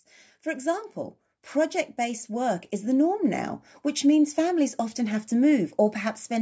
For example, Project based work is the norm now, which means families often have to move or perhaps spend